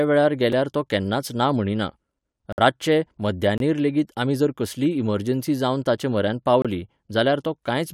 वेळार गेल्यार तो केन्नाच ना म्हणिना. रातचे, मध्यानीरलेगीत आमी जर कसलीय इमर्जन्सी जावन ताचे म्हऱ्यांत पावलीं, जाल्यार तो कांयच